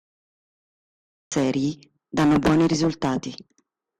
seri danno buoni risultati.